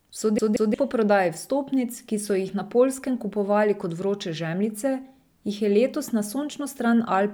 Sodeč po prodaji vstopnic, ki so jih na Poljskem kupovali kot vroče žemljice, jih je letos na sončno stran Alp